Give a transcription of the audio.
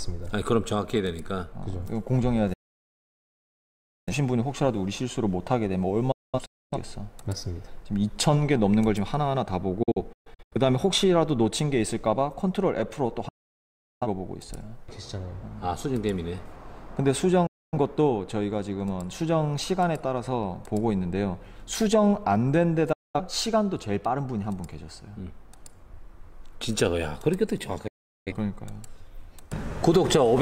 있습니다. 아니 그럼 정확해야 되니까. 그죠. 아, 이거 공정해야 맞추신 분이 혹시라도 우리 실수를 못하게 되면 얼마나 속상하시겠어. 맞습니다. 지금 2,000개 넘는 걸 지금 하나하나 다 보고 그 다음에 혹시라도 놓친 게 있을까봐 컨트롤 F로 또 긁어보고 있어요. 계시잖아요. 아 수중댐이네. 근데 수정된 것도 저희가 지금은 수정 시간에 따라서 보고 있는데요. 수정 안 된 데다가 시간도 제일 빠른 분이 한 분 계셨어요. 음. 진짜로 야 그렇게 어떻게 정확하게 그러니까요. 구독자